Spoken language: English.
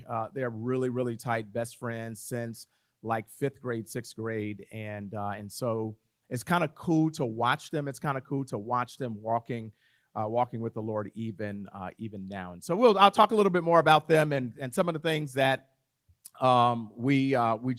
uh, they are really really tight best friends since like fifth grade sixth grade and uh, and so it's kind of cool to watch them it's kind of cool to watch them walking uh, walking with the lord even uh, even now and so we'll i'll talk a little bit more about them and and some of the things that um, we uh, we